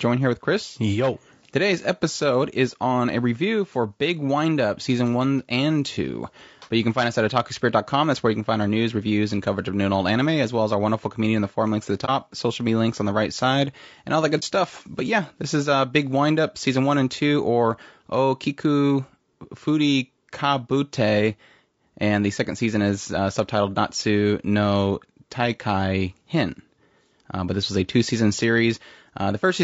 joined here with Chris. Yo. Today's episode is on a review for Big Wind Up Season 1 and 2. But you can find us at otakuspirit.com. That's where you can find our news, reviews, and coverage of new and old anime, as well as our wonderful community in the forum links at the top, social media links on the right side, and all that good stuff. But yeah, this is uh, Big Wind Up Season 1 and 2, or Okiku Furi Kabute. And the second season is uh, subtitled Natsu no Taikai Hin. Uh, but this was a two season series. Uh, the first